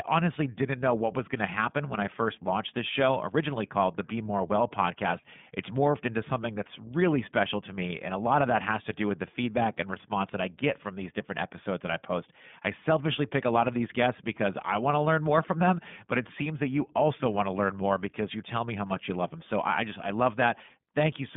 honestly didn't know what was going to happen when I first launched this show, originally called the Be More Well podcast. It's morphed into something that's really special to me. And a lot of that has to do with the feedback and response that I get from these different episodes that I post. I selfishly pick a lot of these guests because I want to learn more from them, but it seems that you also want to learn more because you tell me how much you love them. So I just, I love that. Thank you so